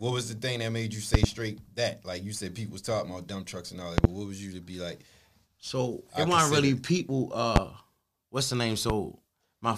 what was the thing that made you say straight that? Like you said, people was talking about dump trucks and all that, but what was you to be like? So it wasn't really people. Uh, what's the name? So my